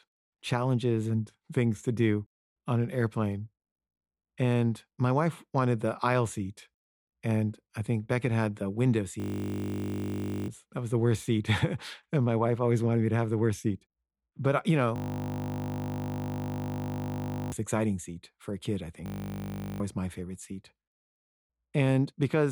challenges and things to do on an airplane. And my wife wanted the aisle seat. And I think Beckett had the window seat. because that was the worst seat. and my wife always wanted me to have the worst seat. But, you know, most exciting seat for a kid, I think. always my favorite seat. And because,